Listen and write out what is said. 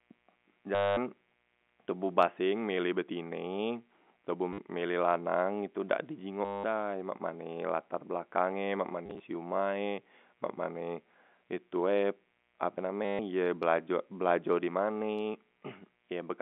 jangan toboh baseng meleh betine toboh meleh lanang itu dak di jingok dai mak mane latar belakang e, mak mane isi umah e, mak mane itu e ape name e ye belajo belajo dimane, ye